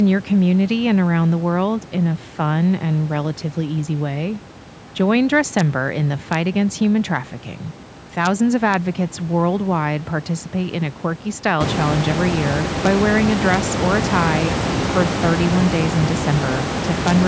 in your community and around the world in a fun and relatively easy way? Join Dressember in the fight against human trafficking. Thousands of advocates worldwide participate in a quirky style challenge every year by wearing a dress or a tie, for 31 days in December to fundraise